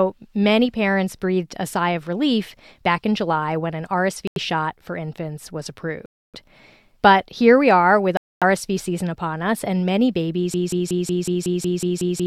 many parents breathed a sigh of relief back in July when an RSV shot for infants was approved. But here we are with RSV season upon us, and many babies part